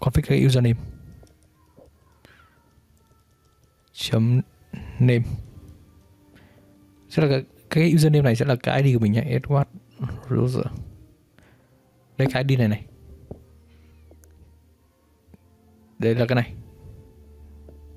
config cái username chấm name sẽ là cái, cái username này sẽ là cái ID của mình nhé Edward Roser lấy cái ID này này đây là cái này